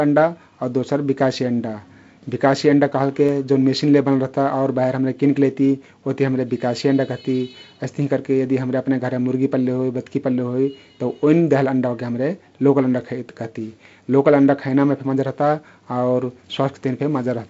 अण्डा आउ दोसर बिकासी अण्डा । बिकासी अण्डा कहलके जउन मेसिन लैके बनल रहता आउ हम्रे बाहिति किनके लैती ओहके हम्रे बिकासी अण्डा कहती । अइस्तहिं करके यदि हम्रे अपन घरमे मुर्गी पलले होइ बद्की पलले होई तउ ओइन देहल अण्डा ओहके हम्रे लोकल अण्डा कहती । लोकल अण्डा खैनामे फे मजा रहता आउर स्वास्थ्य के तहिन फे मजा रहता